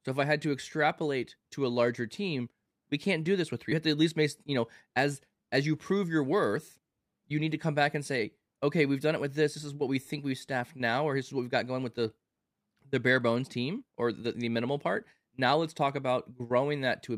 So if I had to extrapolate to a larger team, we can't do this with three have to at least make, you know, as as you prove your worth, you need to come back and say, okay, we've done it with this. This is what we think we've staffed now, or this is what we've got going with the the bare bones team or the, the minimal part. Now let's talk about growing that to a